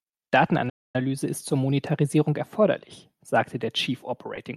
Datenanalyse ist zur Monetarisierung erforderlich, sagte der Chief Operating